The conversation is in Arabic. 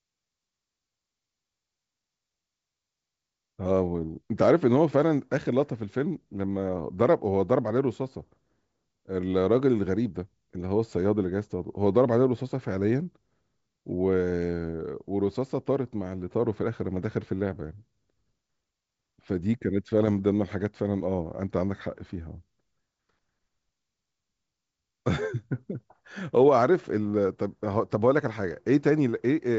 اه وال- انت عارف ان هو فعلا اخر لقطه في الفيلم لما ضرب هو ضرب عليه رصاصه الراجل الغريب ده اللي هو الصياد اللي جاي يصطاده هو ضرب عليه رصاصه فعليا و... ورصاصه طارت مع اللي طاروا في الاخر لما دخل في اللعبه يعني فدي كانت فعلا من ضمن الحاجات فعلا اه انت عندك حق فيها هو عارف ال... طب هو- طب هقول لك على حاجه ايه تاني ل- ايه إيه